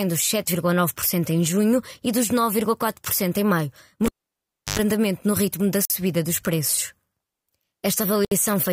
dos 7,9% em junho e dos 9,4% em maio, abrandamento no ritmo da subida dos preços. Esta avaliação feita